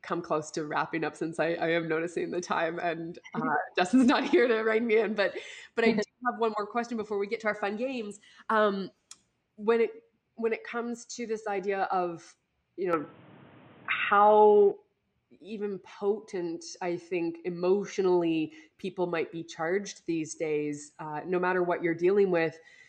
come close to wrapping up since I, I am noticing the time and uh, Justin's not here to write me in, but but I do have one more question before we get to our fun games. Um, when it when it comes to this idea of you know how even potent I think emotionally people might be charged these days, uh, no matter what you're dealing with,